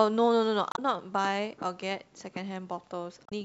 no no no no I not buy or get second hand bottles only